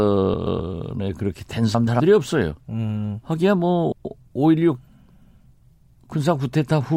재선에 그렇게 된 사람들이 없어요. 음. 하기야 뭐5.16 군사 구태타